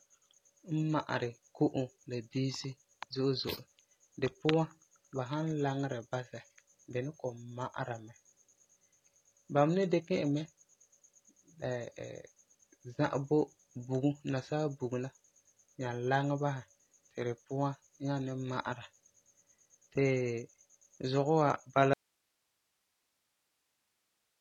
n ma'ari ko'om la diisi zo'e zo'e di puan. Ba san laŋɛ di basɛ di ni kɔ'ɔm ma'ara mɛ. Ba ni dikɛ e mɛ za'ɛ bo bugum, nasaa bugum la, nyaa laŋɛ basɛ ti di puan nyaa ni ma'ara ti zugɔ wa bala